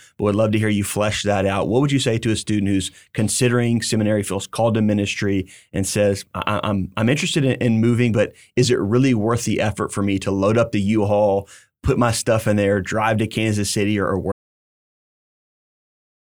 but would love to hear you flesh that out. What would you say to a student who's considering seminary, feels called to ministry, and says, I- am I'm, I'm interested in, in moving, but is it really worth the effort for me to load up the U-Haul, put my stuff in there, drive to Kansas City or, or wherever